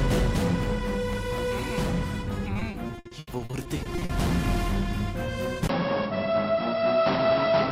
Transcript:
ஒருத்தி